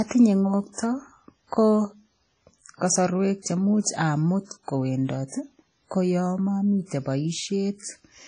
atinye ngokto, ko kasarwek chemuch amut kowendot ii, ko yo momite boisiet